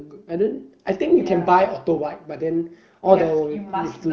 good I don't I think you can buy auto bike but then all the